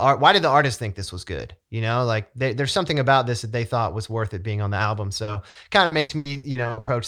art? Why did the artist think this was good? You know, like they, there's something about this that they thought was worth it being on the album. So kind of makes me, you know, approach